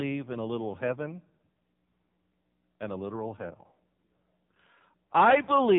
believe in a little heaven and a literal hell. I